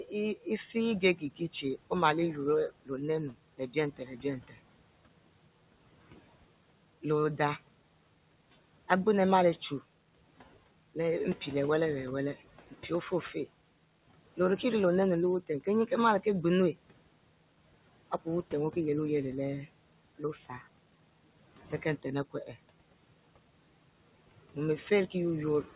ific ghe-ghei chie oma yourr leh oninue leh bic nten bie nten leh odeh igbinu male chu leh mpi leh wu leh su mpi ofie-ofieh leh ori-rie leho ninu leh butem kiele lo kie ghinu ari kie wubem osar leh kie nten mua ifie ari riekid niro